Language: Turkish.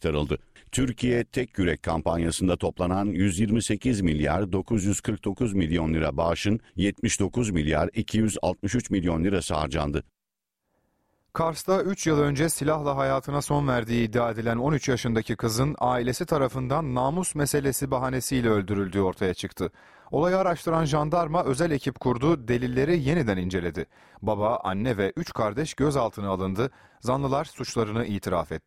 aktarıldı. Türkiye Tek Yürek kampanyasında toplanan 128 milyar 949 milyon lira bağışın 79 milyar 263 milyon lirası harcandı. Kars'ta 3 yıl önce silahla hayatına son verdiği iddia edilen 13 yaşındaki kızın ailesi tarafından namus meselesi bahanesiyle öldürüldüğü ortaya çıktı. Olayı araştıran jandarma özel ekip kurdu, delilleri yeniden inceledi. Baba, anne ve üç kardeş gözaltına alındı. Zanlılar suçlarını itiraf etti.